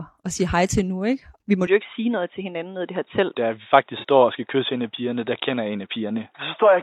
og sige hej til nu, ikke? Vi må jo ikke sige noget til hinanden nede i det her telt. Da vi faktisk står og skal kysse en af pigerne, der kender en af pigerne. Så står jeg og